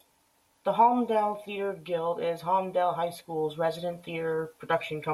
The Holmdel Theatre Guild is Holmdel High School's resident theatre production